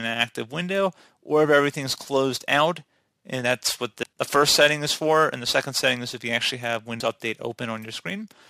an active window or if everything's closed out, and that's what the, the first setting is for, and the second setting is if you actually have Windows Update open on your screen.